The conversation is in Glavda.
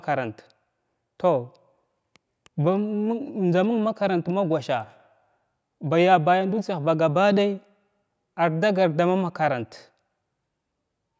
makaranta tow ba mum mum njzaməng makaranta ma gosha baya bayan dutsiyah ba gaɓaɗay ar dagal dama makaranta